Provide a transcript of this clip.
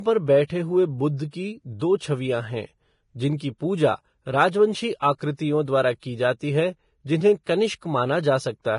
पर बैठे हुए बुद्ध की दो छवियाँ हैं, जिनकी पूजा राजवंशी आकृतियों द्वारा की जाती है, जिन्हें कनिष्क माना जा सकता